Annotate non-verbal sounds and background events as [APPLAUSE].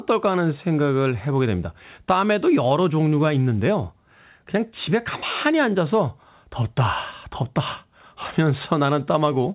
어떨까 하는 생각을 해보게 됩니다. 땀에도 여러 종류가 있는데요. 그냥 집에 가만히 앉아서 덥다, 덥다 하면서 [LAUGHS] 나는 땀하고